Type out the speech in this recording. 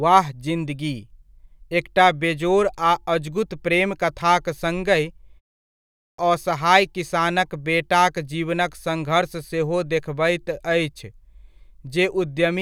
वाह जिंदगी' एकटा बेजोड़ आ अजगुत प्रेम कथाक सङ्गहि, असहाय किसानक बेटाक जीवनक सङ्घर्ष सेहो देखबैत अछि, जे उद्यमी